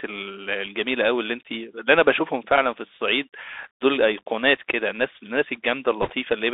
ال- الجميلة أوي اللي أنت اللي أنا بشوفهم فعلا في الصعيد دول أيقونات كده الناس الناس الجامدة اللطيفة اللي هي